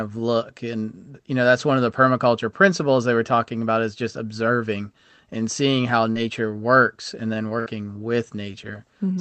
of look and you know that's one of the permaculture principles they were talking about is just observing and seeing how nature works and then working with nature. Mm-hmm.